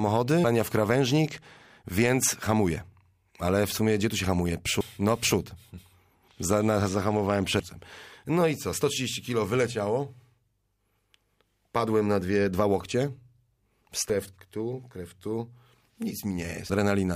samochody, przywalenia w krawężnik, więc hamuję. Ale w sumie gdzie tu się hamuje? Przód, No przód. zahamowałem przednim hamulcem. No i co? 130 kilo wyleciało. Padłem na dwie, dwa łokcie. Wstałem, krew tu, krew tu nic mi nie jest, adrenalina,